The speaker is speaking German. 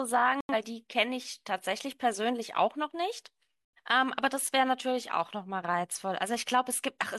sagen, weil die kenne ich tatsächlich persönlich auch noch nicht. Ähm, aber das wäre natürlich auch noch mal reizvoll. Also ich glaube, es gibt, ach,